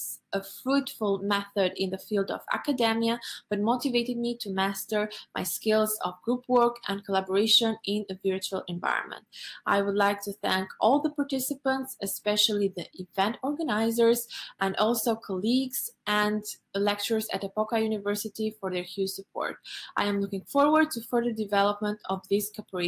a fruitful method in the field of academia, but motivated me to master my skills of group work and collaboration in a virtual environment. I would like to thank all the participants, especially the event organizers and also colleagues and lecturers at Epoka University for their huge support. I am looking forward to further development of this cooperation